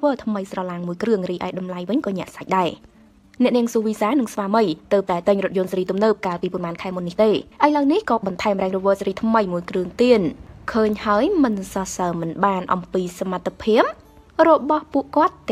Rover ថ្មីស្រឡាង មួយគ្រឿងរីឯតម្លៃវិញក៏ញាក់សាច់ដែរអ្នកនាងស៊ូវីសានិងស្វាមី ទៅ តែទិញរថយន្តស៊េរីទំនើបកាលពីប្រហែលខែមុននេះទេឥឡូវនេះក៏បន្ថែម Range Rover ស៊េរីថ្មីមួយគ្រឿងទៀតឃើញហើយមិនសរសើរមិនបានអំពីសមត្ថភាពរបស់ពួកគាត់ទ